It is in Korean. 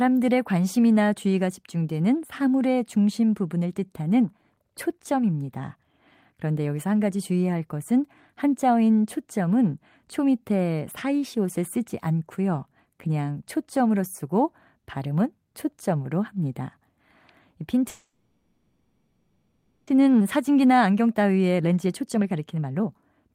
사람들의 관심이나 주의가 집중되는 사물의 중심 부분을 뜻하는 초점입니다. 그런데 여기서 한 가지 주의해야 할 것은 한자어인 초점은 초 밑에 사이시옷을 쓰지 않고요. 그냥 초점으로 쓰고 발음은 초점으로 합니다. 핀트는 사진기나 안경 따위의 렌즈의 초점을 가리키는 말로